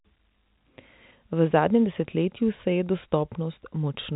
V zadnjem desetletju se je dostopnost močno